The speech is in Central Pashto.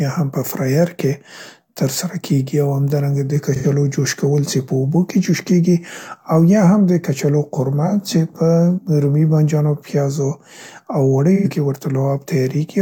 یا په فرایر کې ترسره کیګي او همدارنګه د کچالو جوش کول څې په اوبو کې جوش کیګي او یا هم د کچالیو قورمه څې په رومي بانجانو، پیازو او غوړیو کې ورته لعاب تیاریګي